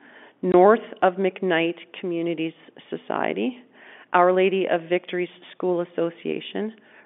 North of McKnight Communities Society, Our Lady of Victory's School Association,